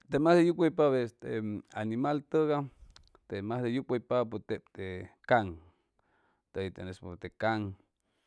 Te mas de yucpuyapa teb este animal tugay te mas de yucpuyapapo teb te kang teji teŋ ispoçpa te kang